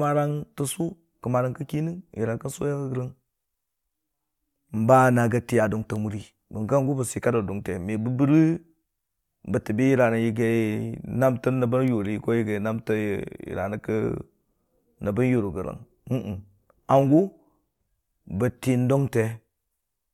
kəmmarang təsʊ kəmmarang kə kɨnɨn yəra kən sʊe rəgəng, ba na gə tiya dʊnta muri bən kə hangʊ bə si kak rə dʊnte me bə bʊʊrə yəra yagi naam tə nəbbən yʊrrə yagi naamti yəra kə nəbbən yʊr gərəng me nyang hangʊ bə ri dʊnte,